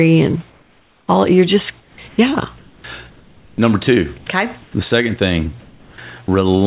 and all. You're just, yeah. Number two. Okay. The second thing